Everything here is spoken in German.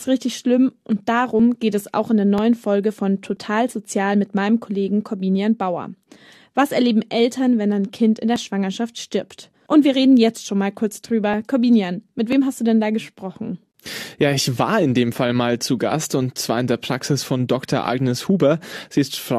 richtig schlimm und darum geht es auch in der neuen Folge von Total Sozial mit meinem Kollegen Corbinian Bauer. Was erleben Eltern, wenn ein Kind in der Schwangerschaft stirbt? Und wir reden jetzt schon mal kurz drüber. Corbinian, mit wem hast du denn da gesprochen? Ja, ich war in dem Fall mal zu Gast und zwar in der Praxis von Dr. Agnes Huber. Sie ist